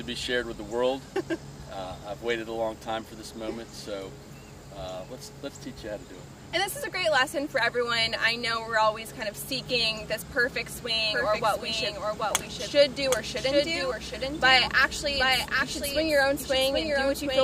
to be shared with the world. Uh, I've waited a long time for this moment, so uh, let's let's teach you how to do it. And this is a great lesson for everyone. I know we're always kind of seeking this perfect swing or what we should should do or shouldn't do, but actually it's you should swing your own swing and do what you feel